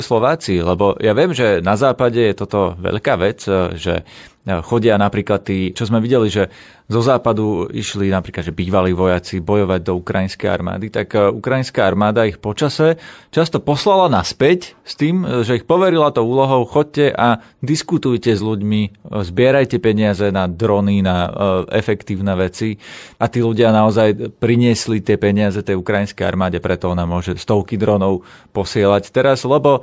Slováci, lebo ja viem, že na západe je toto veľká vec, e, že E, chodia napríklad tí, čo sme videli, že zo západu išli napríklad, že bývalí vojaci bojovať do ukrajinskej armády, tak e, ukrajinská armáda ich počase často poslala naspäť s tým, e, že ich poverila to úlohou, chodte a diskutujte s ľuďmi, zbierajte peniaze na drony, na efektívne veci a tí ľudia naozaj priniesli tie peniaze tej ukrajinskej armáde, preto ona môže stovky dronov posielať teraz, lebo